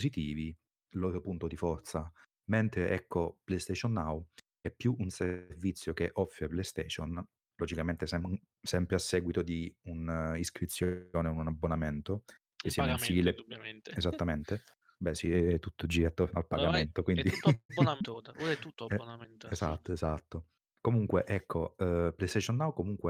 dispositivi il loro punto di forza, mentre ecco PlayStation Now è più un servizio che offre PlayStation, logicamente sem- sempre a seguito di un'iscrizione eh, o un abbonamento, che Il sia mensile. Ovviamente. Esattamente. Beh sì, è tutto gira attorno al pagamento. È, quindi... è tutto eh, abbonamento, è tutto abbonamento. Eh, esatto, esatto. Comunque, ecco, eh, PlayStation Now comunque